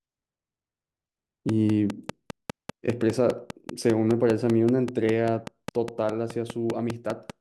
Y expresa, según me parece a mí, una entrega total hacia su amistad,